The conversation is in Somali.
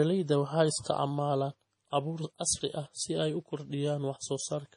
Beeralayda waxay isticmaalaan abuur casri ah si ay u kordhiyaan wax soo saarka.